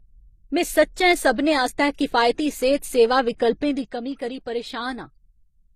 में सच्चैं सभनें आस्तै किफायती सेह्त सेवा विकल्पें दी कमी करी परेशान आं।